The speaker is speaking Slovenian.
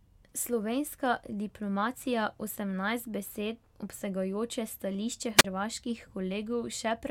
Slovenska diplomacija osemnajst besed obsegajoče stališče hrvaških kolegov še